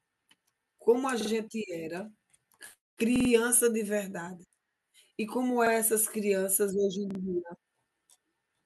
como a gente era criança de verdade. E como essas crianças hoje em dia,